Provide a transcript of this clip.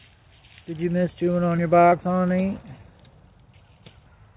Did you miss chewing on your box, honey?